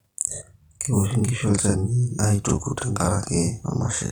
kewoshi nkishu olchani aituku tenkarakim olmasheri